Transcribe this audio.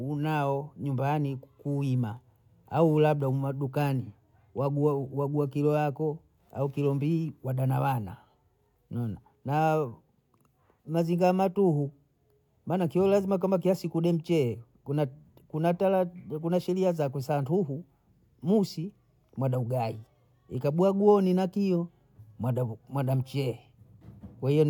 unao nyumbani kuima, au labda umadukani wagua kilo yako au kilo mbili, wada na wana, nao maziga matuhu, maana kio lazima kila siku ude mcheye, kuna sheria za kusantuhu, musi mwada ugayi, ikadagwuo nina kiu. mada mcheye, kwahiyo